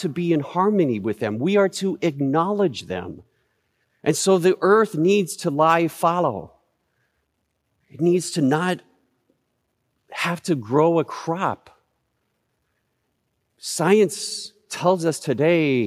to be in harmony with them. We are to acknowledge them. And so the earth needs to lie fallow. It needs to not have to grow a crop Science tells us today